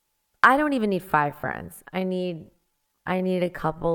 I don't even need five friends. I need I need a couple